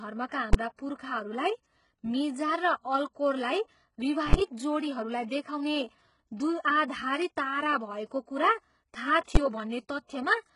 धर्मका हाम्रा पुर्खाहरूलाई मिजार र अल्कोरलाई विवाहित जोडीहरूलाई देखाउने द्विआधारी तारा भएको कुरा थाहा थियो भन्ने तथ्यमा